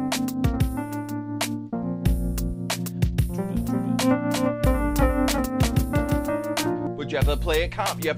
But you have to play a comp. You have